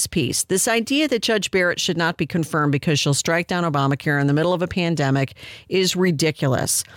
piece. This idea that Judge Barrett should not be confirmed because she'll strike down Obamacare in the middle of a pandemic is ridiculous.